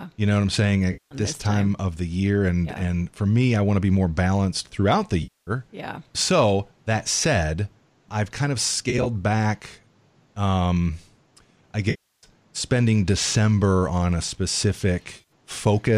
You know what I'm saying at, this, this time, time, of the year, and yeah. and for me, I want to be more balanced throughout the year. Yeah. So that said, I've kind of scaled back, um, I spending December on a specific focus